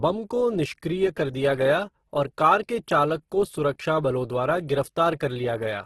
बम को निष्क्रिय कर दिया गया और कार के चालक को सुरक्षा बलों द्वारा गिरफ्तार कर लिया गया।